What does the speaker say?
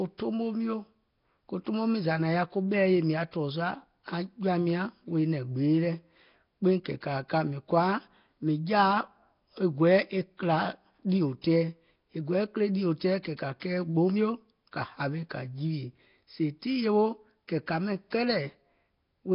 toomo mio, ko toomiìŋ zȧ nȧŋ yaȧ koɓɛ̀i yèi mìŋ yaȧ tɔ̀ɔ̀ sùȧ aŋ jɔ̀ȧim nyȧŋ wèè nɛ̀ŋ gbèe lɛ̀, kpeiŋ kɛ̀ kȧȧ ka, mìŋ kɔ̀ȧa, mìŋ jaȧa e gɔɛɛ kìlȧ ɗìò tɛɛ, e gɔɛɛ kile ɗìò tɛɛ kɛ̀ kà kɛ̀ɛ̀ gboo mio kȧ hawe kȧ jiwiè, seè tii yeweo kɛ̀ kȧ ɓɛìŋ kɛlɛ̀